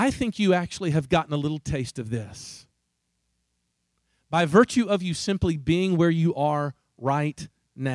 I think you actually have gotten a little taste of this. By virtue of you simply being where you are right